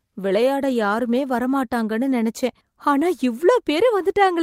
விளையாட யாருமே வர மாட்டாங்கன்னு நினைச்சேன், ஆனா இவ்ளோ பேரு வந்துட்டாங்களே.